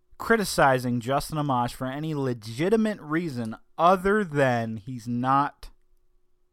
criticizing Justin Amash for any legitimate reason other than he's not